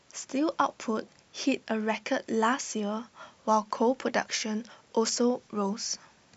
steel output hit A record last year while coal production also rose